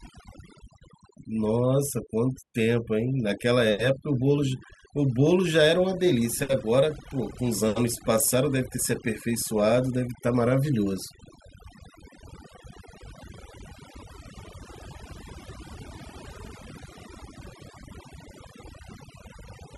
Nossa, quanto tempo, hein? Naquela época o bolo, j- o bolo já era uma delícia. Agora, pô, com os anos que passaram, deve ter se aperfeiçoado, deve estar maravilhoso.